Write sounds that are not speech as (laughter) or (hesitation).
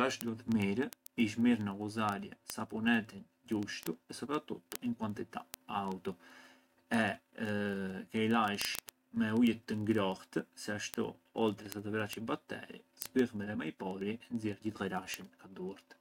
lash duart mirë ish mirë na ghuzarje sapunetin gjusthu, soprattuttu in quantità autu e (hesitation) ka i lash me ujët të ngrohtë se ashtu, oltre të vraç i batteri, zbyll midhema i pori e nxier gjith ghrashën ka duart.